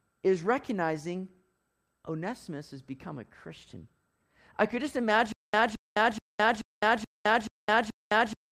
is recognizing Onesimus has become a Christian. I could just imagine perhaps